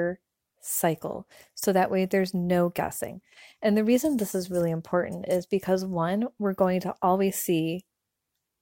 cycle. So that way there's no guessing. And the reason this is really important is because one, we're going to always see